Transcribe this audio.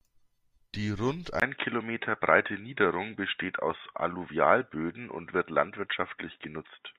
Die rund ein Kilometer breite Niederung besteht aus Alluvialböden und wird landwirtschaftlich genutzt.